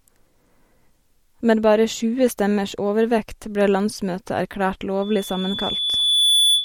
Med bare 20 stemmers overvekt ble landsmøtet erklært lovlig sammenkalt.